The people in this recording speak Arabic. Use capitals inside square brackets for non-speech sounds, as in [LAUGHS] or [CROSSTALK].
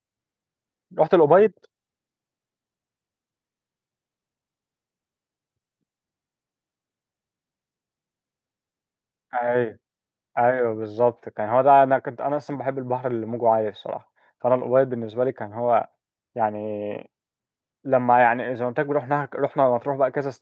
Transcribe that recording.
[LAUGHS] رحت الأبيض ايوه ايوه بالظبط كان هو ده انا كنت انا اصلا بحب البحر اللي موجه عالي الصراحه فانا الابيض بالنسبه لي كان هو يعني لما يعني زي ما قلت لك رحنا رحنا مطروح بقى كذا